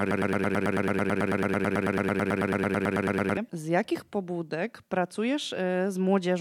Z jakich pobudek pracujesz e, z młodzieżą,